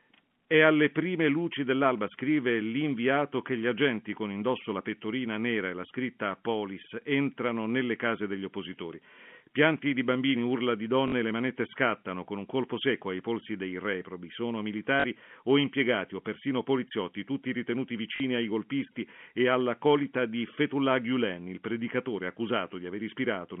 È alle prime luci dell'alba, scrive l'inviato, che gli agenti, con indosso la pettorina nera e la scritta Polis, entrano nelle case degli oppositori. Pianti di bambini, urla di donne, le manette scattano con un colpo secco ai polsi dei reprobi. Sono militari o impiegati o persino poliziotti, tutti ritenuti vicini ai golpisti e alla colita di Fethullah Gulen, il predicatore accusato di aver ispirato